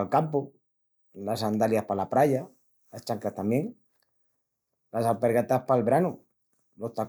campu, las sandalias pala praya, las chancras tamién, las alpergatas pal branu, los